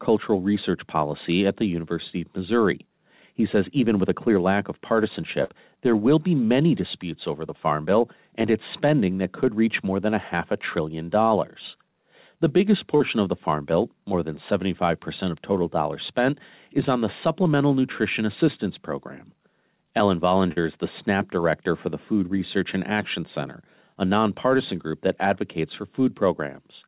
agricultural research policy at the University of Missouri. He says even with a clear lack of partisanship, there will be many disputes over the Farm Bill and its spending that could reach more than a half a trillion dollars. The biggest portion of the Farm Bill, more than 75% of total dollars spent, is on the Supplemental Nutrition Assistance Program. Ellen Vollinger is the SNAP director for the Food Research and Action Center, a nonpartisan group that advocates for food programs.